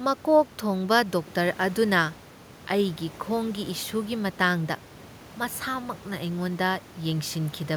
ꯃꯀꯣꯛ ꯊꯣꯡꯕ ꯗꯣꯛꯇꯔ ꯑꯗꯨꯅ ꯑꯩꯒꯤ ꯈꯣꯡꯒꯤ ꯏꯁꯨꯒꯤ ꯃꯇꯥꯡꯗ ꯃꯁꯥꯃꯛꯅ ꯑꯩꯉꯣꯟꯗ ꯌꯦꯡꯁꯤꯟꯈꯤꯗꯕꯗ